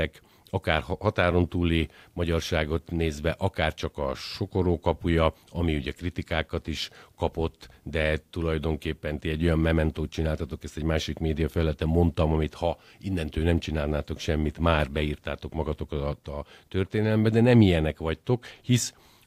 akár határon túli magyarságot nézve, akár csak a Sokoró kapuja, ami ugye kritikákat is kapott, de tulajdonképpen ti egy olyan mementót csináltatok, ezt egy másik média felületen mondtam, amit ha innentől nem csinálnátok semmit, már beírtátok magatokat a történelembe, de nem ilyenek vagytok, hisz